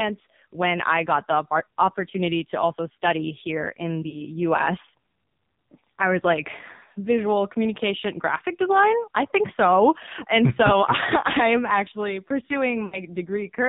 when I got the opportunity to also study here in the US, I was like, visual communication graphic design i think so and so i'm actually pursuing my degree